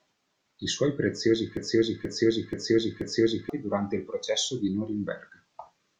I suoi preziosi durante il Processo di Norimberga.